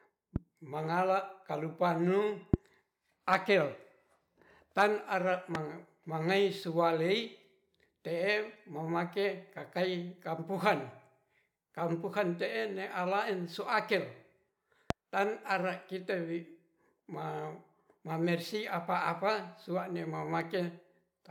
malala kalupanu akel tan are mangaesualei te'e mamake kakai kampuhan, kampuhan te'e ne ala'en suakel tan ara kitewi ma mamersih apa-apa suane mamake